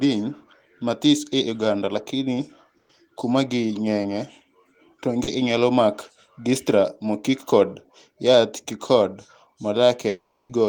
kudni mathis e oganda lakini kuma gi ng'enye, tonge inyalo mak gi stra mokik kod yath kkod molaa keto igoyo